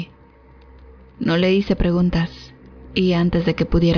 No le hice preguntas y antes de que pudiera